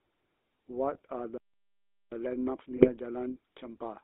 what are the landmarks near Jalan Chempah